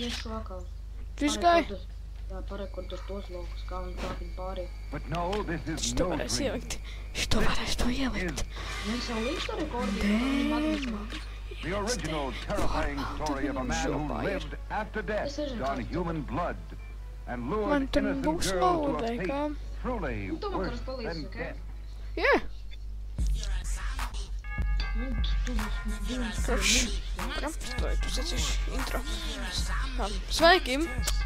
Iešu atkal. guy? But no, Jā, is tos laukus, kā viņi tā viņi pārēja. Šito varēs ielikt. Šito varēs to ielikt. Mēs jau līdz to rekordīju. The original terrifying story of a man who lived after death on human blood and lured innocent girls to a fate truly worse than death. Yeah. Kurš? Vai tu sacīsi intro? Sveiki!